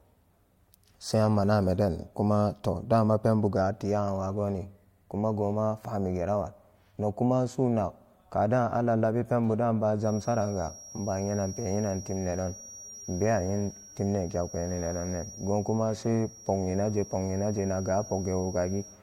sai an manameden kuma to dama penbuga atti nyagan wagoni kuma goma famigerawa nokkuma sunag kada alallabi penbuda ba zamsaranga inbu nyenan pe inan tim nedon inbewa in timden kek peni nedonden gokuma sai pog enaje pog enaje nagga apogge wokagi